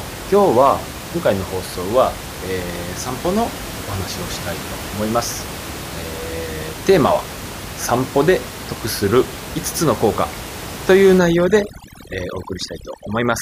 今日は、今回の放送は、えー、散歩のお話をしたいと思います。えー、テーマは、散歩で得する5つの効果という内容で、えー、お送りしたいと思いま